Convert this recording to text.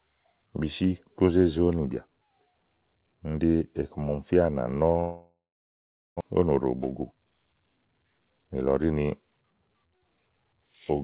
bi sí kó zé ze ówò nì bìà. kíni ɖí iku ma ɔmì fíà nà nɔ̀ ówò nòɖò bògò nìlɔ ɖi ni